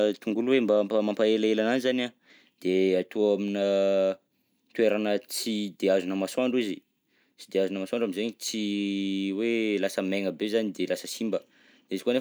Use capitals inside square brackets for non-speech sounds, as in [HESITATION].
tongolo hoe mba mba mampaelaela ananjy zany an, de atao aminà [HESITATION] toerana tsy de azona masoandro izy, tsy de azona masoandro am'zegny tsy hoe lasa maigna be zany de lasa simba, izy koa